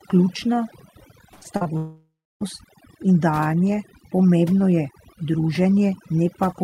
Ključna sta gostoljubnost in dajanje, pomembno je druženje, ne pa